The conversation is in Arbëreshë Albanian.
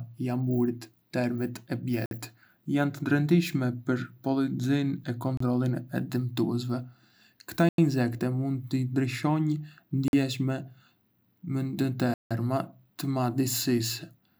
llamburitë, termitë e bletë jandë të rëndësishme për polinizimin e kontrollin e dëmtuesve. Këta insekte mund të ndryshojndë ndjeshëm ndë terma të madhësisë,